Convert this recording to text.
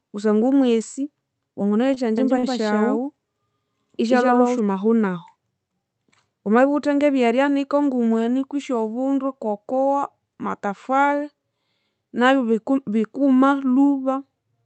Kusangwa omwisi wanginoya esyangyimba syawu isyalwahu syuma ahunahu. Wamabya wuwithe ngebyerianika ngomwani kwisi obundu, cocoa, matafali, nabyu biku bikuma lhuba